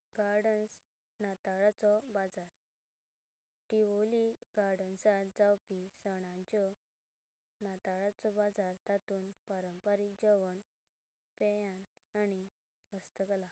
दिसातां झालेयारां डबाकीं उड़वाची।